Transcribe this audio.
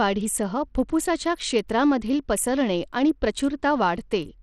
वाढीसह फुफ्फुसाच्या क्षेत्रामधील पसरणे आणि प्रचुरता वाढते.